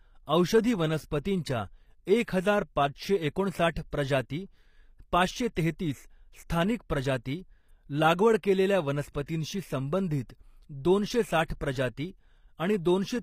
औषधी वनस्पतींच्या एक हजार पाचशे एकोणसाठ प्रजाती, पाचशे तेहेतीस स्थानिक प्रजाती, लागवड केलेल्या वनस्पतींशी संबंधित दोनशे साठ प्रजाती आणि दोनशे